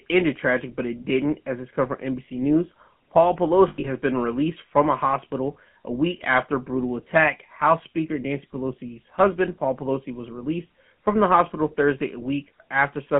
ended tragic, but it didn't, as it's come from NBC News. Paul Pelosi has been released from a hospital a week after brutal attack. House Speaker Nancy Pelosi's husband, Paul Pelosi, was released from the hospital Thursday a week after